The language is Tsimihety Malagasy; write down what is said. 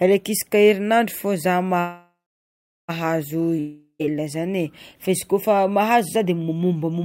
Raiky isaka herignandro fô zah mahazo email zany e fa izy kôfa mahazo zah de ny mombamomba